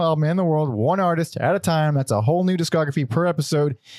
album in the world, one artist at a time. That's a whole new discography per episode.